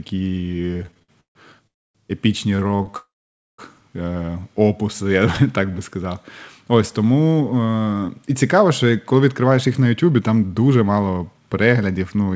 такі епічні рок е, опуси, я так би сказав. Ось тому е, і цікаво, що коли відкриваєш їх на Ютубі, там дуже мало переглядів. Ну,